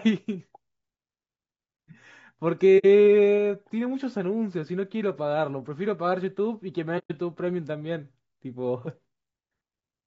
Porque tiene muchos anuncios y no quiero pagarlo. Prefiero pagar YouTube y que me den YouTube Premium también. Tipo,